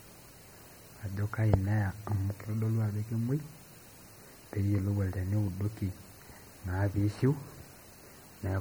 ajo kaji neya amu kitodolu ajo kemuoi pee eyiolou olchani oudoki naa piishiu neeku